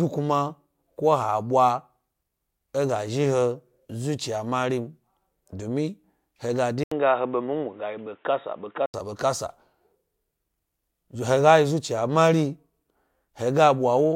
du kuma ko ha ɓwa, e ga zhi he zuciya mari m, dumi he ga dinga he ɓe mumu ga yi ɓekasa-ɓekasa-ɓekasa to he ga yi zuciya mari, he ga ɓwa wo,